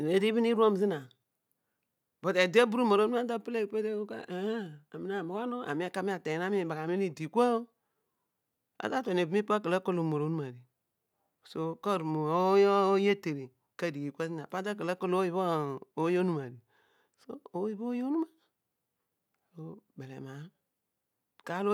eedi ibhin gozom zina but ade abarumor ana ta pelegh reeds oghol ekua e ch ami namoghon on, amonekona teeny vami olo idi bagthami ana ta tuam ebumi ipa avol akal umor onuma dio so ko aru movy le etere lan adrghi kuh zine pana ta kal akul ha ooy onna dio soooy ooy betemaan, kalo